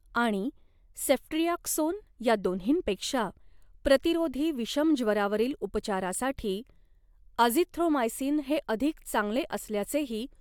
आणि सेफ्ट्रियाक्सोन या दोन्हींपेक्षा प्रतिरोधी विषमज्वरावरील उपचारासाठी अझिथ्रोमायसिन हे अधिक चांगले असल्याचेही